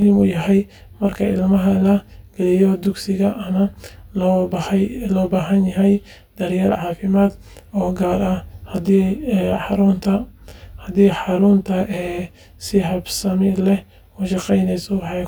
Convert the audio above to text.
muhiim u yahay marka ilmaha la gelinayo dugsiga ama loo baahan yahay daryeel caafimaad oo gaar ah. Haddii xarunta si habsami leh u shaqeyso waxay